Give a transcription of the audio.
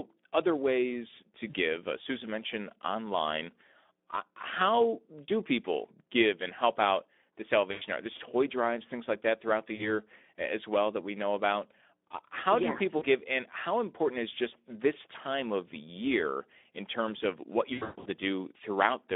other ways to give. Uh, Susan mentioned online. Uh, how do people give and help out the Salvation Army? There's toy drives, things like that throughout the year as well that we know about. Uh, how do yeah. people give, and how important is just this time of year in terms of what you're able to do throughout the